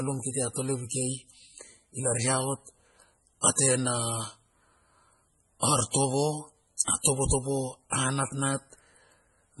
papulum kiti atole vike i lar ia ot a tena ortovo. A tovotovo a natnat